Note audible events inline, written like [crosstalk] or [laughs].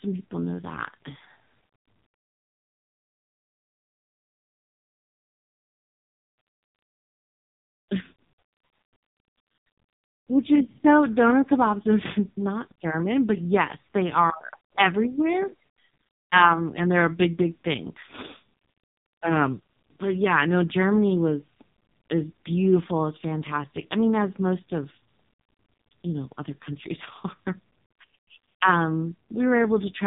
Some people know that. Which is so, doner kebabs is [laughs] not German, but yes, they are everywhere. Um, and they're a big, big thing. Um, but yeah, no, Germany was is beautiful, is fantastic. I mean, as most of, you know, other countries [laughs] are. Um, we were able to